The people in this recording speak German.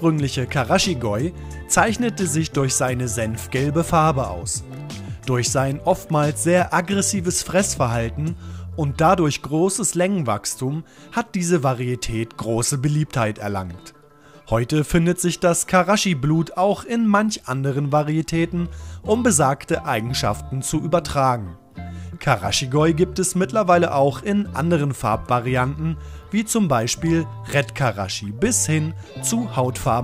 ursprüngliche Karashigoi zeichnete sich durch seine senfgelbe Farbe aus. Durch sein oftmals sehr aggressives Fressverhalten und dadurch großes Längenwachstum hat diese Varietät große Beliebtheit erlangt. Heute findet sich das Karashi-Blut auch in manch anderen Varietäten, um besagte Eigenschaften zu übertragen. Karashigoi gibt es mittlerweile auch in anderen Farbvarianten, wie zum Beispiel Red Karashi bis hin zu hautfarbenen